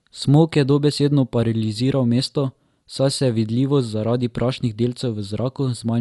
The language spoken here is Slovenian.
Smog je dobesedno paraliziral mesto, saj se je vidljivost zaradi prašnih delcev v zraku